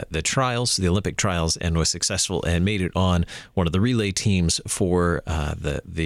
the trials, the Olympic trials, and was successful and made it on one of the relay teams for uh, the